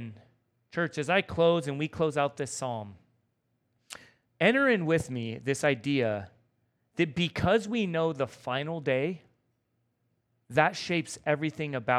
church, as I close and we close out this psalm, enter in with me this idea that because we know the final day, that shapes everything about